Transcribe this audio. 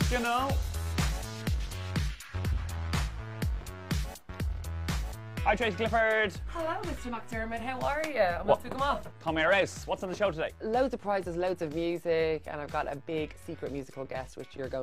you know. Hi, Tracey Clifford. Hello, Mr. McDermott. How are you? I must have come up. what's on the show today? Loads of prizes, loads of music, and I've got a big secret musical guest, which you're going